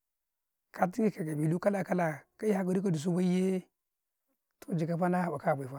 ka tige tu tabi'u kala-kala ka eh hakuri ka du su bay yee, toh jag ga na haba ka bai faa,